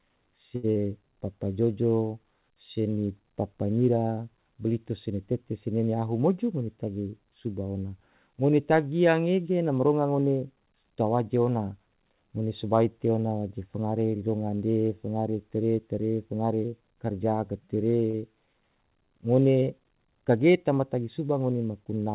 se papa jojo se ni papa nyira blito se ne tete se nene ahu moju ngone tagi suba ona ngone tagi iya ngege ena ma ronga ngone tawaje ngone sabai te ona waje fangare ri ronga nde. fangare tare tare fangare karja gate re ngone kage tama tagi suba ngone maku